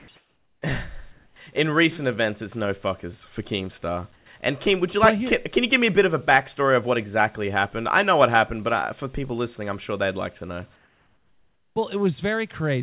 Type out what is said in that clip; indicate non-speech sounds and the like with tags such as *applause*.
*laughs* in recent events, it's no fuckers for Keemstar. And Keem, would you like? Can, can, you give me a bit of a backstory of what exactly happened? I know what happened, but I, uh, for people listening, I'm sure they'd like to know. Well, it was very crazy,